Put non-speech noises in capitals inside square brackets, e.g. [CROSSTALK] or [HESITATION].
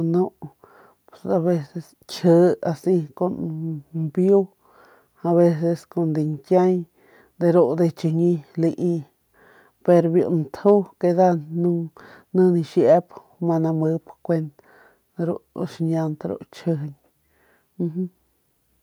ganu aveceskji kun mbiu aveces kun diñkiay de ru ndujuy chiñi lai pero biu ntju ni ninau namip kuent ru xiñiaunt ru chjijiñ. [HESITATION]